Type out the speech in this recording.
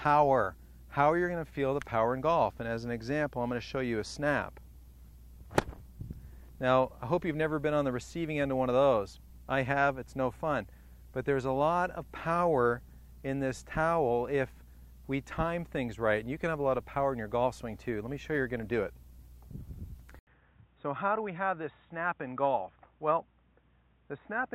power, how you're going to feel the power in golf. And as an example, I'm going to show you a snap. Now, I hope you've never been on the receiving end of one of those. I have, it's no fun. But there's a lot of power in this towel if we time things right. And you can have a lot of power in your golf swing too. Let me show you you're going to do it. So how do we have this snap in golf? Well, the snap